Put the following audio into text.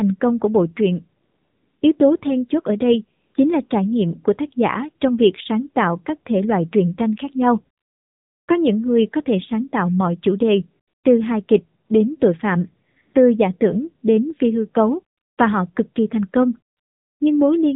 thành công của bộ truyện. Yếu tố then chốt ở đây chính là trải nghiệm của tác giả trong việc sáng tạo các thể loại truyện tranh khác nhau. Có những người có thể sáng tạo mọi chủ đề, từ hài kịch đến tội phạm, từ giả tưởng đến phi hư cấu và họ cực kỳ thành công. Nhưng mối liên